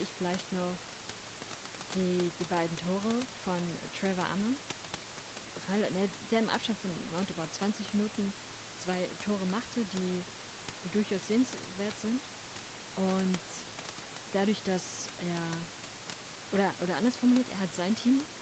ich vielleicht noch die, die beiden Tore von Trevor Ammann, ne, der im Abstand von roundabout 20 Minuten zwei Tore machte, die, die durchaus sehenswert sind. Und dadurch, dass er oder, oder anders formuliert, er hat sein Team